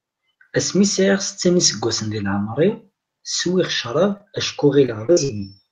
Asmi sɛiɣ setta n yiseggasen di leɛmer-iw, swiɣ crab acku ɣileɣ d iẓmi.